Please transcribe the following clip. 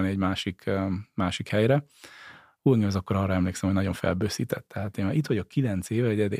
egy másik, másik helyre. Úgy az akkor arra emlékszem, hogy nagyon felbőszített. Tehát én már itt vagyok kilenc éve, de